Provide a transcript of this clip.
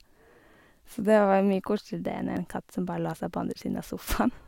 Så det var jo mye koseligere dét enn en katt som bare la seg på andre siden av sofaen.